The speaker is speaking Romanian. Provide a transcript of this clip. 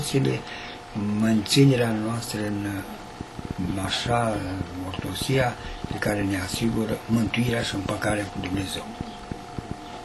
forțele, menținerea noastră în uh, așa ortosia pe care ne asigură mântuirea și împăcarea cu Dumnezeu.